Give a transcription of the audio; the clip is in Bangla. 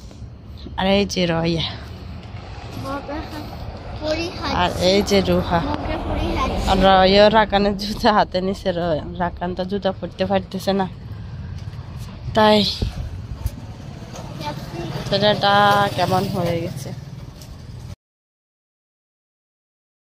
আর এই যে রয়া আর এই যে রুহা আমরা ইয়ে রাকানের জুতা হাতে নিছে রাকান তো জুতা পরতে পারতেছে না তাই ছেলেটা কেমন হয়ে গেছে